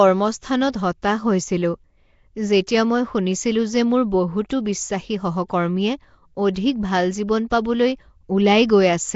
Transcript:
কৰ্মস্থানত হতাশ হৈছিলো যেতিয়া মই শুনিছিলোঁ যে মোৰ বহুতো বিশ্বাসী সহকৰ্মীয়ে অধিক ভাল জীৱন পাবলৈ ওলাই গৈ আছে।